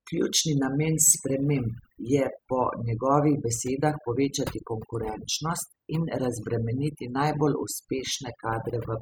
Ključni namen sprememb je po njegovih besedah povečati konkurenčnost in razbremeniti najbolj uspešne kadre v